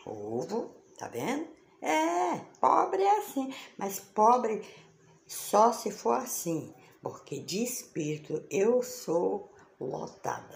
ovo, tá vendo? É, pobre é assim, mas pobre só se for assim, porque de espírito eu sou lotada.